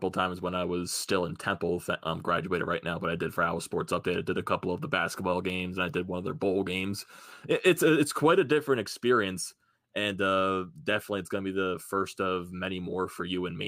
times when I was still in Temple. I'm graduated right now, but I did for our Sports Update. I did a couple of the basketball games and I did one of their bowl games. It, it's it's quite a different experience, and uh, definitely it's going to be the first of many more for you and